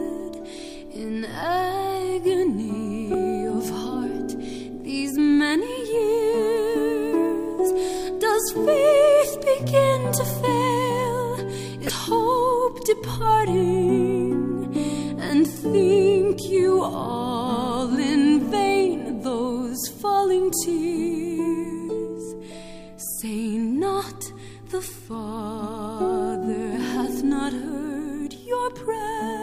in agony of heart these many years? Does faith begin to fail? hope departing? And think you all in vain those falling tears? Say not the Father hath not heard your prayer.